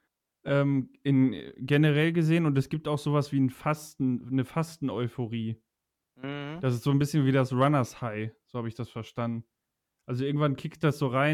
Ähm, in, generell gesehen. Und es gibt auch sowas wie ein Fasten, eine Fasten-Euphorie. Mhm. Das ist so ein bisschen wie das Runners High, so habe ich das verstanden. Also irgendwann kickt das so rein,